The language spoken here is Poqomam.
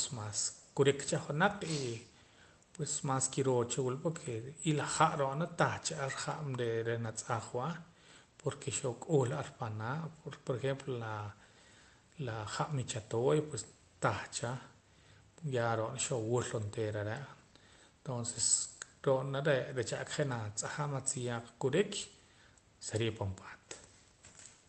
mas kurik cha ojonaq y pues mas kiroo cha wula porque y la ha' ro'na tah cha ar ha' reh natz'ajwa porque xoo k'uhla ar panaa' por ejemplo la laa ha' michatoya pues tah cha yaa ro'na xoo wul onteera are' toonses ro'na re' recha'ka je' natz'ajam atziyaaq kurik seria pan paat